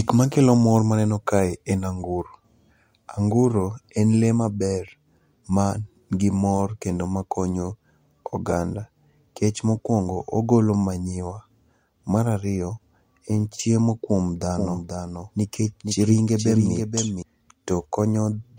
makelo mor maneno kae en anguro. anguro en lee maber ma nigi mor kendo makonyo oganda, nikech mokwongo ogolo manyiwa. Mar ariyo, en chiemo kuom dhano nikech ringe be mit to konyo